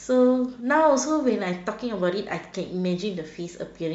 so now also when I talking about it I can imagine the face appearing